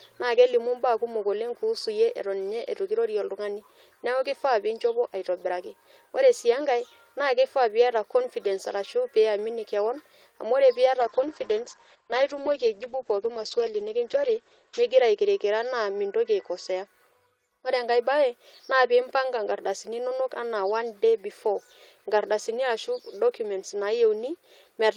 naake elimu mbaa kumok oleng' kuhusu iyie eton nye itu kirorie oltung'ani, neeku ifaa piinchopo aitobiraki. Ore sii enkae naake ifaa piyata confidence arashu piamini keon amu ore piiyata confidence, naae itumoki aijibu pooki maswali nekinjori ming'ira ikirikira naa mintoki aikosea. Ore enkae baye naa piimpang'a nkardasini inonok enaa one day before, nkardasini ashu documents naayeuni